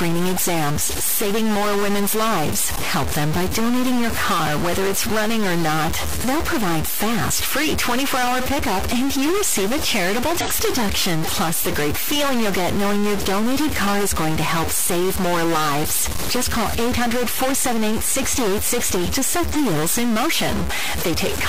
screening exams, saving more women's lives. Help them by donating your car, whether it's running or not. They'll provide fast, free 24 hour pickup, and you receive a charitable tax deduction, plus the great feeling you'll get knowing your donated car is going to help save more lives. Just call 800 478 6860 to set wheels in motion. They take